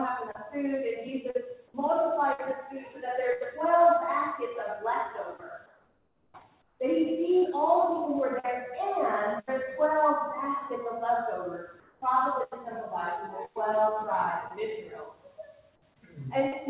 have enough food, and Jesus multiplies his food so that there's 12 baskets of leftovers. That he feeds all the people who are there, and there's 12 baskets of leftovers, probably symbolizing the 12 tribes of Israel. And